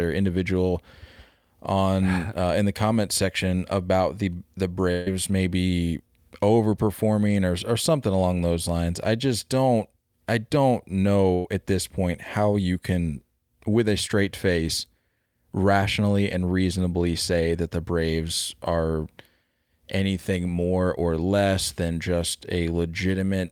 individual on uh, in the comment section about the the Braves maybe overperforming or or something along those lines. I just don't I don't know at this point how you can, with a straight face, rationally and reasonably say that the Braves are anything more or less than just a legitimate